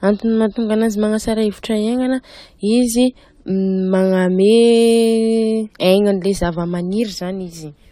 Antony mantonga ananjy magnatsara rivotra iegnana an, izy magname egna an'ny le zavamaniry zany izy.